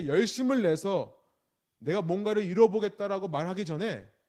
열심을 내서 내가 뭔가를 잃어보겠다라고 말하기 전에